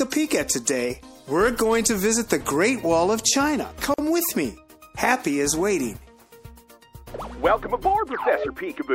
a peek at today. We're going to visit the Great Wall of China. Come with me. Happy is waiting. Welcome aboard, Professor